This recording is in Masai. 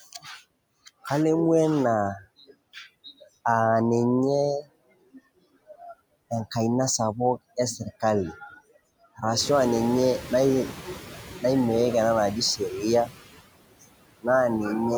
kalimu ena aa ninye enkaina sapuk esirikali, ashu aaninye nai make ena naji sheria , naa ninye